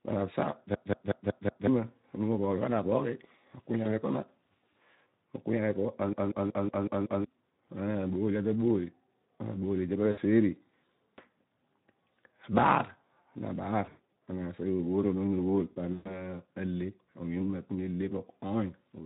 na sa pana ouuma. Ana tu moh hoogh okaiy pana bhooghi. okunya bho ekana. ana anaabool. pana seeri o. neebaan pana seghe mo yiin oghool ana ghooron pana le ausuny onuma punele po okoiy